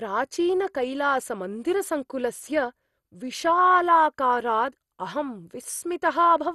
प्राचीनकैलासमन्दिरसङ्कुलस्य विशालाकाराद् अहं विस्मितः अभवम्!